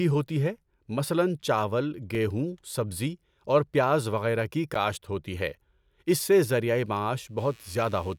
ہوتی ہے مثلاً چاول گیہوں سبزی اور پیاز وغیرہ کی کاشت ہوتی ہے اس سے ذریعۂ معاش بہت زیادہ